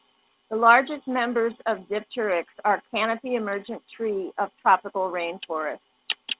The largest members of "Dipteryx" are canopy-emergent tree of tropical rainforests.